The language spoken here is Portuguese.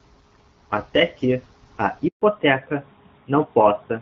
Até que a hipoteca não possa